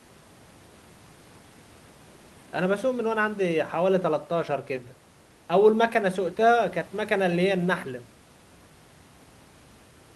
انا بسوق من وانا عندي حوالي 13 كده اول مكنه سوقتها كانت مكنه اللي هي النحله